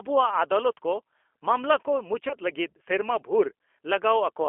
ᱟᱵᱚᱣᱟᱜ ᱟᱫᱟᱞᱚᱛ ᱠᱚ ᱢᱟᱢᱞᱟ ᱠᱚ ᱢᱩᱪᱟᱹᱫ ᱞᱟᱹᱜᱤᱫ ᱥᱮᱨᱢᱟ ᱵᱷᱩᱨ ᱞᱟᱜᱟᱣ ᱟᱠᱚᱣᱟ